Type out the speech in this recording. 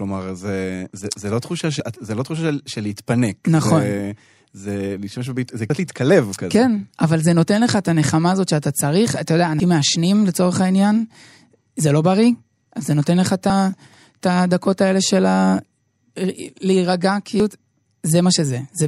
כלומר, זה, זה, זה לא תחושה של, זה לא תחושה של, של להתפנק. נכון. זה, זה, זה, בביט, זה קצת להתקלב כזה. כן, אבל זה נותן לך את הנחמה הזאת שאתה צריך. אתה יודע, אנשים מעשנים לצורך העניין, זה לא בריא, אז זה נותן לך את הדקות האלה של ה... להירגע, כאילו, זה מה שזה, זה